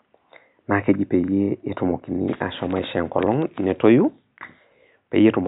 naa keji peyie etumokini ashom aishoo enkolong netoi peyieetumoki